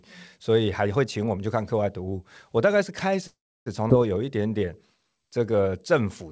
所以还会请我们去看课外读物。我大概是开始从候有一点点这个政府